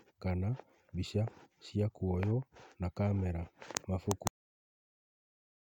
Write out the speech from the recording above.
kana mbica cia kuoywo na camera. Mabuku